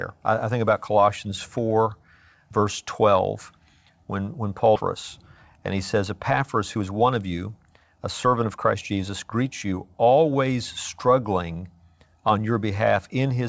I, I think about Colossians 4 verse 12 when, when Paul Epaphras. And he says, Epaphras, who is one of you, a servant of Christ Jesus, greets you, always struggling on your behalf in his